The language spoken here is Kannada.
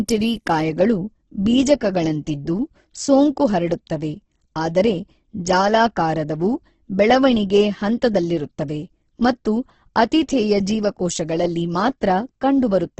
ಕಾಯಗಳು ಬೀಜಕಗಳಂತಿದ್ದು ಸೋಂಕು ಹರಡುತ್ತವೆ, ಆದರೆ ಜಾಲಾಕಾರದವು ಬೆಳೆವಣಿಗೆ ಹಂತದಲ್ಲಿರುತ್ತವೆ ಮತ್ತು ಅತಿಥೇಯ ಜೀವಕೋಶಗಳಲ್ಲಿ ಮಾತ್ರ ಕಂಡುಬರುತ್ತವೆ.